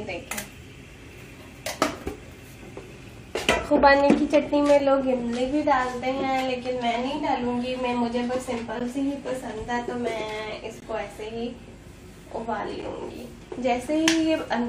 देखें खुबानी की चटनी में लोग इमली भी डालते हैं लेकिन मैं नहीं डालूंगी मैं मुझे बस सिंपल सी ही पसंद है तो मैं इसको ऐसे ही उबाल लूँगी जैसे ही ये